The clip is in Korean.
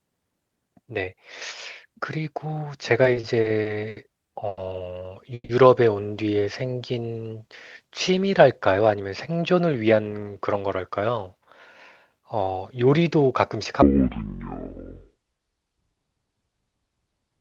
네. 그리고 제가 이제 어, 유럽에 온 뒤에 생긴 취미랄까요? 아니면 생존을 위한 그런 거랄까요? 어, 요리도 가끔씩 하거든요.